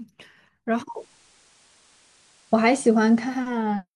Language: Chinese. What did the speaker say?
然后我还喜欢看